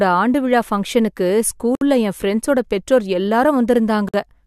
ஆண்டு விழா ஃபங்ஷனுக்கு ஸ்கூல்ல என் ஃப்ரெண்ட்ஸ் -ஓட பெற்றோர் எல்லாரும் வந்திருந்தாங்க.